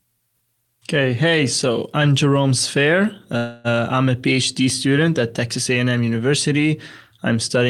Okay, hey, so I'm Jerome Sfeir. Uh, I'm a PhD student at Texas A&M University. I'm studying